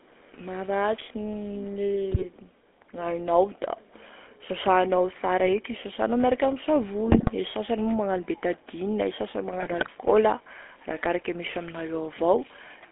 maratry gne gn'ainao da sasanao sara eky izy sasanao miaraka ame savony, e sasany moa magnano betadine, e sasany moa magnano alokaola, arakaraky e misy aminao eo avao,